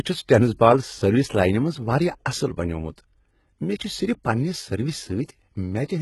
چھس tennis ball service lines منز واریاہ اصل بنیومُت۔ مےٚ چھ صرف پننِہ سروس سۭتۍ میچن